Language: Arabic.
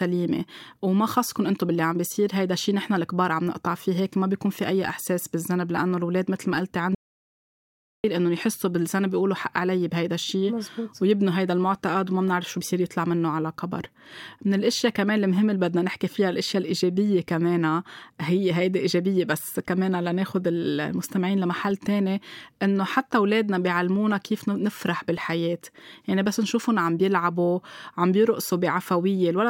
وسليمه وما خصكم انتم باللي عم بيصير هيدا شيء نحن الكبار عم نقطع فيه هيك ما بيكون في اي احساس بالذنب لانه الاولاد مثل ما قلتي عندهم ميل انه يحسوا بالذنب يقولوا حق علي بهيدا الشيء ويبنوا هيدا المعتقد وما بنعرف شو بصير يطلع منه على كبر من الاشياء كمان المهمه اللي بدنا نحكي فيها الاشياء الايجابيه كمان آه، هي هيدي ايجابيه بس كمان لناخذ المستمعين لمحل تاني انه حتى اولادنا بيعلمونا كيف نفرح بالحياه يعني بس نشوفهم عم بيلعبوا عم بيرقصوا بعفويه الولد